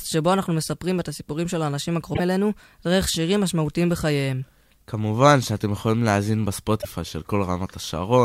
שבו אנחנו מספרים את הסיפורים של האנשים הקרובים אלינו, דרך שירים משמעותיים בחייהם. כמובן שאתם יכולים להאזין בספוטיפיי של כל רמת השרון,